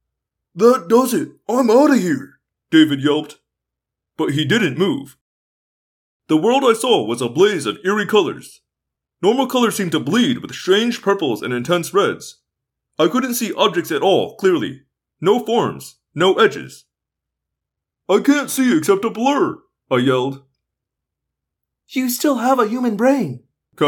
That does it. I'm out of here, David yelped. But he didn't move. The world I saw was a blaze of eerie colors. Normal colors seemed to bleed with strange purples and intense reds. I couldn't see objects at all clearly. No forms, no edges. I can't see except a blur, I yelled. You still have a human brain,